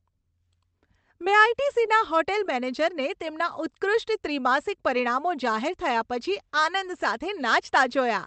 મેં આઈ.ટી.સી.ના હોટેલ મેનેજરને તેમના ઉત્કૃષ્ટ ત્રિમાસિક પરિણામો જાહેર થયા પછી આનંદ સાથે નાચતા જોયા.